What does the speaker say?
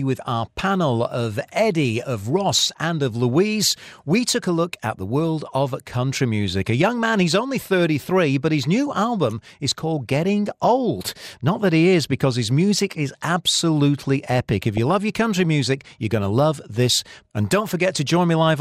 with our panel of Eddie, of Ross, and of Louise, we took a look at the world of country music. A young man, he's only 33, but his new album is called Getting Old. Not that he is, because his music is absolutely epic. If you love your country music, you're going to love this. And don't forget to join me live